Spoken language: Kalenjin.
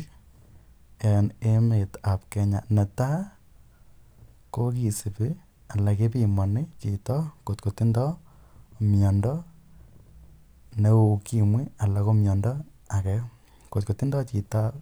eng' emet ap Kenya. Netai ko kisupi ala kipimani chito ngot ko tindai miondo nepa ukimwi alan ko miondo ake. Ngot ko tindai